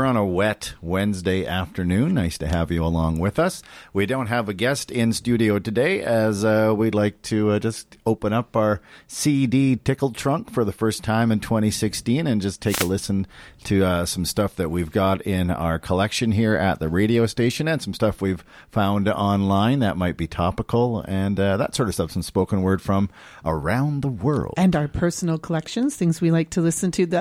on a wet Wednesday afternoon. Nice to have you along with us. We don't have a guest in studio today as uh, we'd like to uh, just open up our CD tickle trunk for the first time in 2016 and just take a listen to uh, some stuff that we've got in our collection here at the radio station and some stuff we've found online that might be topical and uh, that sort of stuff, some spoken word from around the world. And our personal collections, things we like to listen to.